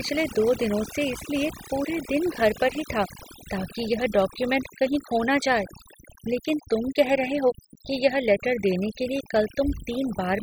पिछले दो दिनों से इसलिए पूरे दिन घर पर ही था, ताकि यह डॉक्यूमेंट कहीं खो ना जाए, लेकिन तुम कह रहे हो कि यह लेटर देने के लिए कल तुम तीन बार